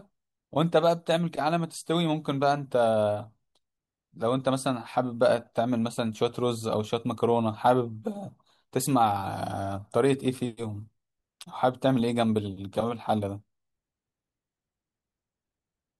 وانت بقى بتعمل على ما تستوي ممكن بقى انت لو انت مثلا حابب بقى تعمل مثلا شوية رز او شوية مكرونة حابب آه، تسمع آه، طريقة ايه فيهم حابب تعمل ايه جنب الكباب الحلة ده